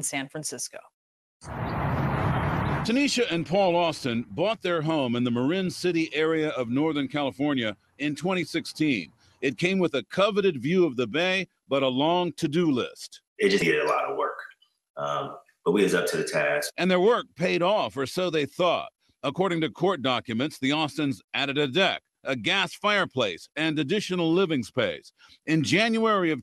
San Francisco. Tenisha and Paul Austin bought their home in the Marin City area of Northern California in 2016. It came with a coveted view of the bay, but a long to do list. It just needed a lot of work. Um, but we was up to the task. And their work paid off, or so they thought. According to court documents, the Austins added a deck, a gas fireplace, and additional living space. In January of